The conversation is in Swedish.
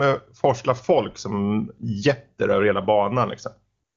med forsla folk som jätter över hela banan. Liksom.